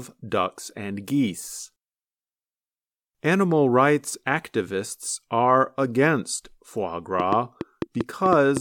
ducks and geese. Animal rights activists are against foie gras because